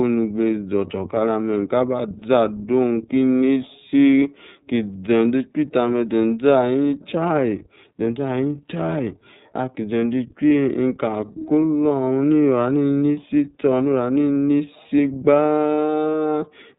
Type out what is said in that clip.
okara-ah-meh inkaba za-dun. ki-nisi. ki-zen-zen e-chwui tah meh. zen-zen ahanini chaaah ei!! Zen-zen ahini chaịi!!!. akizen-zen e-chwuii. inka klorni ni wuana inisi tchor. no-rana. insi gbạh.